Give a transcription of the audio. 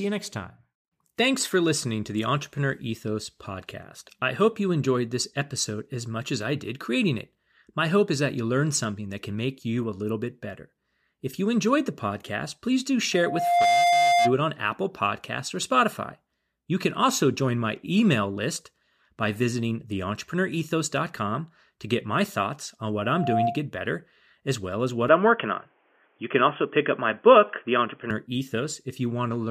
you next time. Thanks for listening to the Entrepreneur Ethos podcast. I hope you enjoyed this episode as much as I did creating it. My hope is that you learned something that can make you a little bit better. If you enjoyed the podcast, please do share it with friends and review it on Apple Podcasts or Spotify. You can also join my email list by visiting theentrepreneurethos.com to get my thoughts on what I'm doing to get better, as well as what I'm working on. You can also pick up my book, The Entrepreneur Ethos, if you want to learn